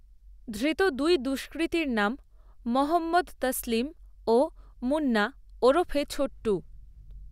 ধৃত দুই দষ্কৃতীর নাম মহম্মদতসলিম ও মুন্নাওরফে ছোট্টু